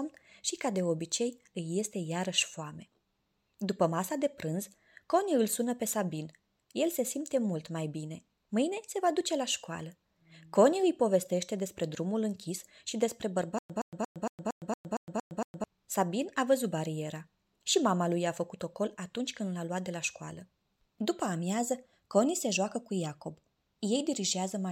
și, ca de obicei, îi este iarăși foame. După masa de prânz, Connie îl sună pe Sabin, el se simte mult mai bine. Mâine se va duce la școală. Coni îi povestește despre drumul închis și despre bărbatul Sabin a văzut bariera și mama lui a făcut ocol atunci când l-a luat de la școală. După amiază, Coni se joacă cu Iacob. Ei dirigează